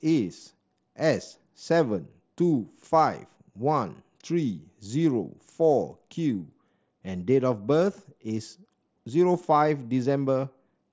is S seven two five one three zero four Q and date of birth is zero five December